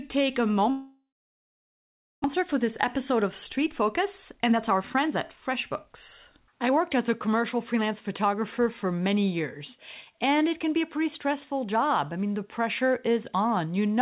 take a moment sponsor for this episode of Street Focus, and that's our friends at FreshBooks. I worked as a commercial freelance photographer for many years, and it can be a pretty stressful job. I mean, the pressure is on. You not